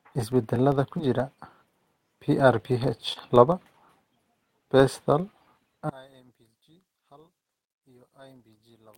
isbeddellada ku jira PRPH laba, BESThal, IMPG hal, iyo IMPG laba.